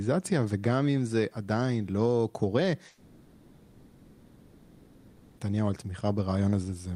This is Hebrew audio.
הלגליזציה, וגם אם זה עדיין לא קורה, נתניהו על תמיכה ברעיון הזה זה